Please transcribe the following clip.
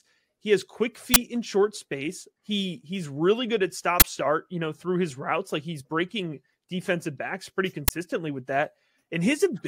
He has quick feet in short space. He he's really good at stop start, you know, through his routes. Like he's breaking defensive backs pretty consistently with that. And his